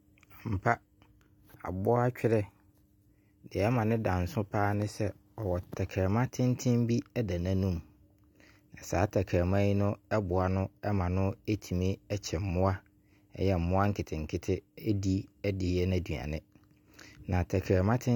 Ampa, aboa Atwerɛ, deɛ ɛma ne da nso koraa ne sɛ ɔwɔ tɛkyerɛma tenten bi da n'ano mu. Saa tɛkyerɛma yi boa no ma no tumi kye mmoa. Ɛyɛ mmoa nketenkete, ɛdi de yɛ n'aduane. Na tɛkyerɛma